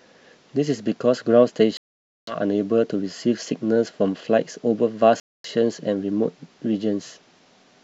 this is because ground stations unable to receive signals from flights over vast oceans and remote regions